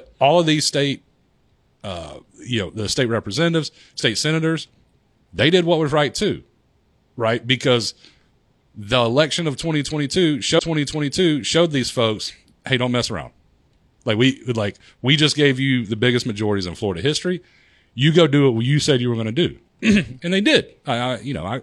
all of these state, uh, you know, the state representatives, state senators, they did what was right too, right? Because the election of 2022 showed these folks, hey, don't mess around. Like we like we just gave you the biggest majorities in Florida history. You go do what you said you were going to do. and they did. I, I, you know, I